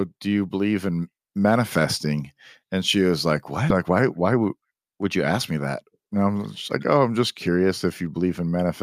do you believe in manifesting? And she was like, what? like, why, why w- would you ask me that? And I'm just like, oh, I'm just curious if you believe in